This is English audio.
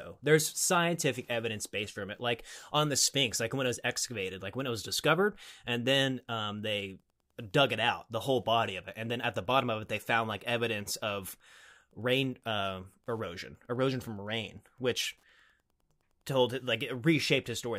though. There's scientific evidence based from it. Like on the Sphinx, like when it was excavated, like when it was discovered, and then um, they dug it out, the whole body of it, and then at the bottom of it, they found like evidence of rain uh, erosion, erosion from rain, which told like it reshaped his story.